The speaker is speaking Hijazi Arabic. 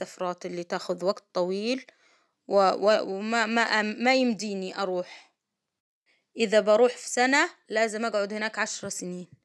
السفرات اللي تاخد وقت طويل ما يمديني أروح إذا بروح سنة لازم أجعد هناك عشرة سنين،